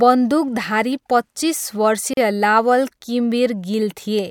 बन्दुकधारी पच्चिस वर्षीय लावल किमवीर गिल थिए।